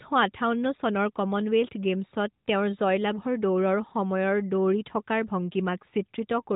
শ আঠাৱন্ন চনৰ কমনৱেল্থ গেম্ছত তেওঁৰ জয়লাভৰ দৌৰৰ সময়ৰ দৌৰি থকাৰ ভংগিমাক চিত্ৰিত